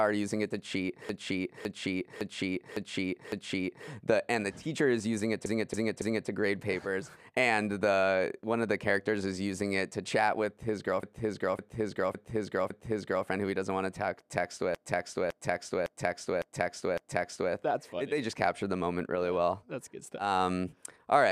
are using it to cheat, the and the teacher is using it to grade papers, and the one of the characters is using it to chat with his girlfriend who he doesn't want to te- text with. That's funny. They, they just capture the moment really well. That's good stuff. Um, all